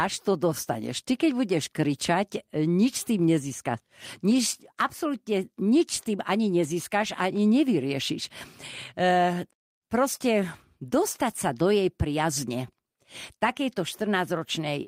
to dostaneš. Ty, keď budeš kričať, nič tým nezískaš. Nič, absolútne nič tým ani nezískaš, ani nevyriešiš. E, proste dostať sa do jej priazne, takejto 14-ročnej